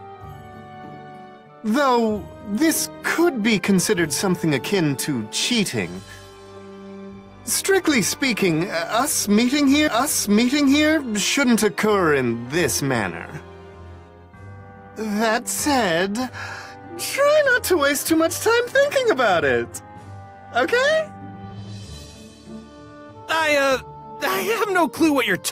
Though, this could be considered something akin to cheating. Strictly speaking, uh, us meeting here shouldn't occur in this manner. That said, try not to waste too much time thinking about it okay? I, uh, I have no clue what you're